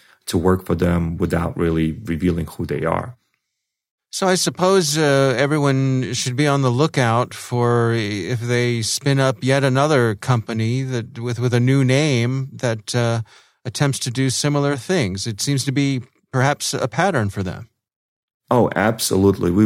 to work for them without really revealing who they are. So I suppose uh, everyone should be on the lookout for if they spin up yet another company that with with a new name that uh, attempts to do similar things. It seems to be perhaps a pattern for them. Oh, absolutely. We